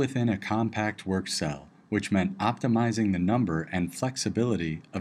within a compact work cell which meant optimizing the number and flexibility of